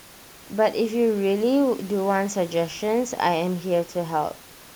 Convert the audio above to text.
but if you really do want suggestions I am here to help